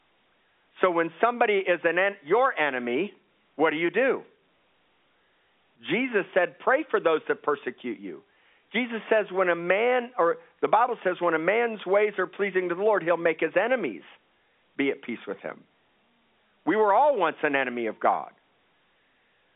So when somebody is an en- your enemy, what do you do? Jesus said, Pray for those that persecute you. Jesus says, When a man, or the Bible says, when a man's ways are pleasing to the Lord, he'll make his enemies be at peace with him. We were all once an enemy of God.